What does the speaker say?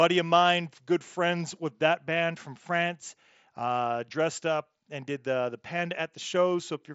buddy of mine, good friends with that band from France, uh, dressed up and did the the panda at the show. So if you're